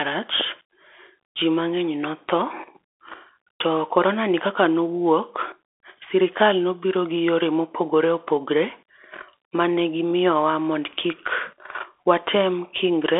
marach, ji mang'eny notho. To koronani kaka nowuok, sirikal nobiro gi yore mopogore opogore mane gimiyowa mondo kik watem kingre